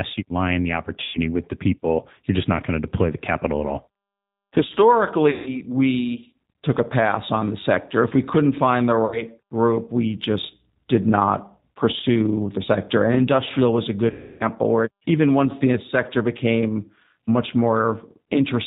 you line the opportunity with the people, you're just not going to deploy the capital at all. Historically, we took a pass on the sector. If we couldn't find the right group, we just did not pursue the sector. And industrial was a good example where even once the sector became much more interesting